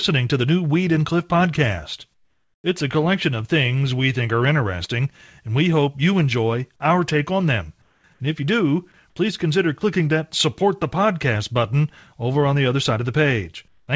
listening to the new Weed and Cliff podcast. It's a collection of things we think are interesting, and we hope you enjoy our take on them. And if you do, please consider clicking that support the podcast button over on the other side of the page.